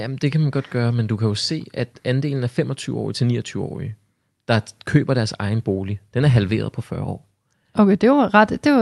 Jamen, det kan man godt gøre, men du kan jo se, at andelen af 25-årige til 29-årige, der køber deres egen bolig, den er halveret på 40 år. Okay, det var, ret, det var